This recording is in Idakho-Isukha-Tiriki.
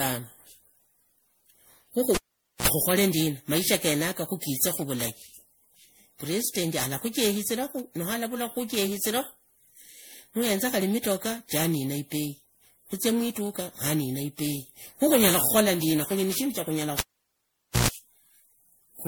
sana, khukhugorwa khumakhukhore ndina khu maisha genago gize vulai, puresidenti alakhujeizakha noo alavulakhukhujeizakhu. Nuhenza midoga nurerehao unyoluza, zinguvu zia yaho zirio. matuma gogo yaho galio.